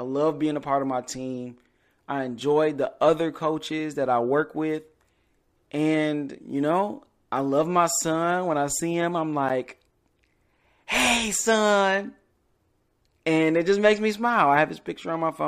love being a part of my team. I enjoy the other coaches that I work with. And, you know, I love my son. When I see him, I'm like, hey, son. And it just makes me smile. I have his picture on my